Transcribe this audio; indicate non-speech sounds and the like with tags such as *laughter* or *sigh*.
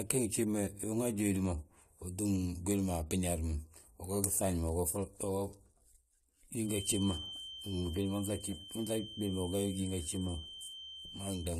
Gdage gimbe, unwaaji wédi ma, utúm wili ma a béñuwaar ma, ugób fŧafñiu uga *hesitation* yinga gjif ma ngi bwili ma. Unŧagi bwili ma uga yinga gjif ma. wi ma wi gdag